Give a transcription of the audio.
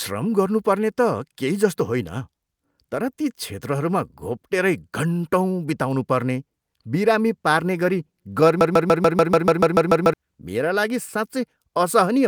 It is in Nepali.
श्रम गर्नुपर्ने त केही जस्तो होइन, तर ती क्षेत्रहरूमा घोप्टेरै घन्टौँ बिताउनु पर्ने, बिरामी पार्ने गरी गर्मी मेरा लागि साँच्चै असहनीय